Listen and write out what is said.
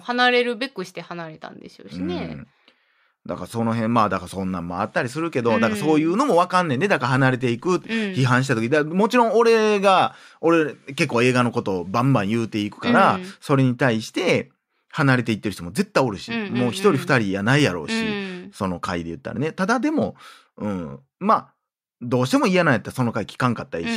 離れるべくして離れたんでしょうしね。だからその辺、まあ、だからそんなんもあったりするけど、だからそういうのもわかんねんで、だから離れていく、批判した時、だもちろん俺が、俺結構映画のことをバンバン言うていくから、それに対して、離れていってる人も絶対おるし、うんうんうん、もう一人二人やないやろうし、うん、その回で言ったらね。ただでも、うん、まあ、どうしても嫌なんやったらその回聞かんかったらいい